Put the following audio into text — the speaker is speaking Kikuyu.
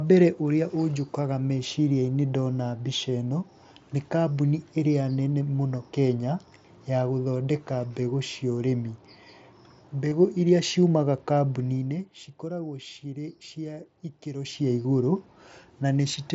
mbere ũrĩa ũnjũkaga meciria-inĩ ndona mbica ĩno, nĩ kambuni ĩrĩa nene mũno Kenya ya gũthondeka mbegũ cia ũrĩmi. Mbegũ iria ciumaga kambuni-inĩ, cikoragwo cirĩ cia ikĩro cia igũrũ, na nĩ